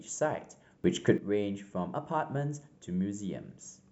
site which could range from apartments to museums